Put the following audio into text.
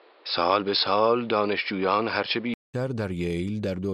سال به سال دانشجویان هرچه بیشتر در ییل در دوره